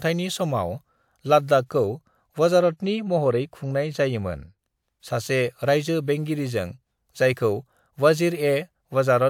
खुंथायनि समाव लद्दाखखौ वज़ारतनि महरै खुंनाय जायोमोन, सासे रायजो बेंगिरिजों जायखौ वज़ीर-ए-वज़ारत